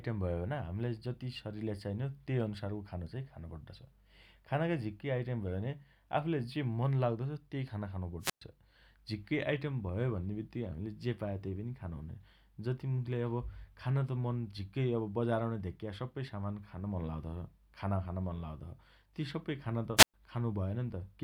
आइटम भयापन हमीलाइ जति शरिरलाई चाइने हो तेइ अनुसारको खानो चाइ खानो पड्डो छ । खानाका झिक्कै आइटम भया भने आफूलाई जे मन लाग्दो छ तेइ खाना खानो पड्डो छ । झिक्कै आइटम भयो भन्ने बित्तीकै हमीले जे पायो तेइ पनि खानो हुनैन । जति मुखीलाई अब खान त मन झिक्कै अब बजारम्णा धेक्या सप्पै सामान खान मन लाग्दो छ । खाना खान मन लाग्दो छ । ती सप्पै खान त खानो भएनन्त ।